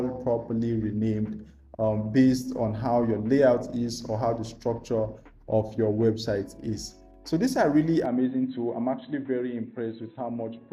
properly renamed um, based on how your layout is or how the structure of your website is so these are really amazing tools. i'm actually very impressed with how much